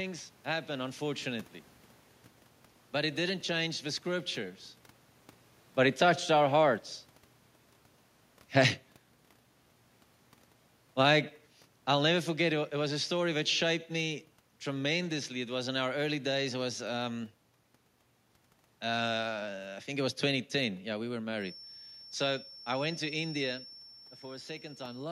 things happen, unfortunately. But it didn't change the scriptures, but it touched our hearts. Okay? like, I'll never forget, it was a story that shaped me tremendously. It was in our early days. It was, um, uh, I think it was 2010. Yeah, we were married. So I went to India for a second time. Love